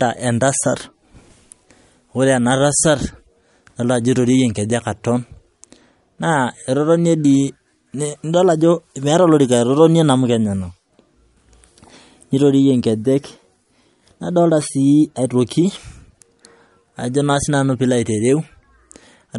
entasat. Ore enatasat, adolta ajo itoriorie nkejek aton, naa etotonie dii idol ajo meeta olorika etotonie namuka enyanak. Nitoriorie nkejek. Nadolta si aitoki, ajo naa sinanu pilo aitereu,